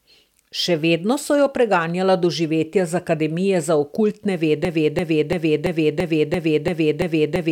Še vedno so jo preganjala doživetja z Akademije za okultne vede